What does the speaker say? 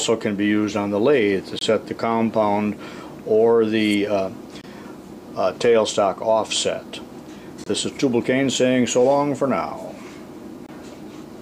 can be used on the lathe to set the compound or the uh, tailstock offset. This is Tubalcain saying so long for now.